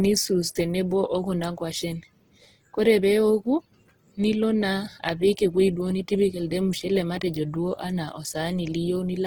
nisuus penebo o kina kwashen, ore pee eoku, nilo naa apik ewueji nitipika elde mushele matejo duo anaa osaani liyou nilo